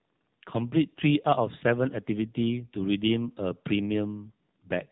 complete three out of seven activity to redeem a premium bag